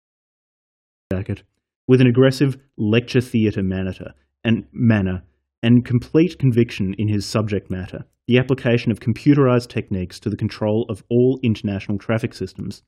jacket, with an aggressive lecture theatre manner and manner and complete conviction in his subject matter, the application of computerized techniques to the control of all international traffic systems.